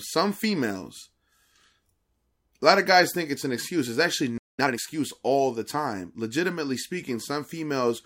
some females a lot of guys think it's an excuse. It's actually not an excuse all the time. Legitimately speaking, some females